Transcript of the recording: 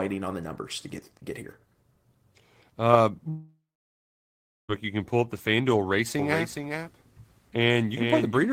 waiting on the numbers to get get here. Uh, you can pull up the FanDuel Racing app, and you can play the Breeders' Cup